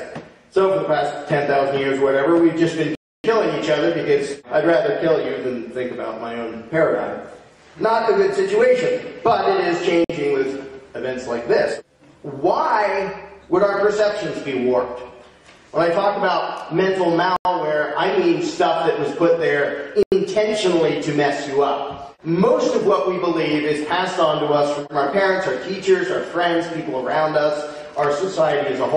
So for the past 10,000 years, whatever, we've just been killing each other because I'd rather kill you than think about my own paradigm. Not a good situation, but it is changing with events like this. Why would our perceptions be warped? When I talk about mental malware, I mean stuff that was put there intentionally to mess you up. Most of what we believe is passed on to us from our parents, our teachers, our friends, people around us, our society as a